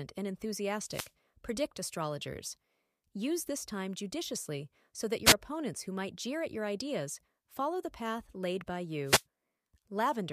and enthusiastic, predict astrologers. Use this time judiciously so that your opponents who might jeer at your ideas Follow the path laid by you. Lavender